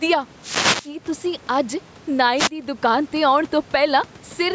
ਵਧੀਆ! ਕੀ ਤੁਸੀਂ ਅੱਜ ਨਾਈ ਦੀ ਦੁਕਾਨ 'ਤੇ ਆਉਣ ਤੋਂ ਪਹਿਲਾਂ ਸਿਰ